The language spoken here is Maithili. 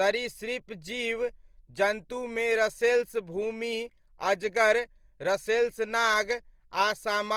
सरीसृप जीव जन्तुमे रसेल्स भूमि अजगर, रसेल्स नाग आ सामान्य